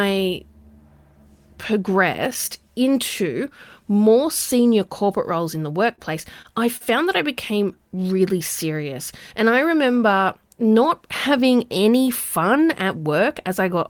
I progressed into more senior corporate roles in the workplace, I found that I became really serious. And I remember not having any fun at work as I got